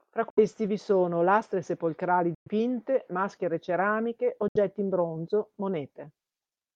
Fra questi vi sono lastre sepolcrali dipinte, maschere ceramiche, oggetti in bronzo, monete.